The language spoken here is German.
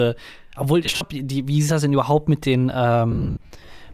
obwohl, stopp, die, wie ist das denn überhaupt mit den, ähm,